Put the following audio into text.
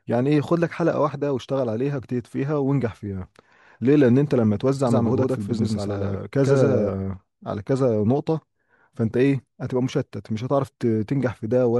يعني ايه خد لك حلقة واحدة واشتغل عليها اجتهد فيها وانجح فيها ليه لان انت لما توزع مجهودك في البيزنس على كذا على كذا نقطة فانت ايه هتبقى مشتت مش هتعرف ت- تنجح في ده ولا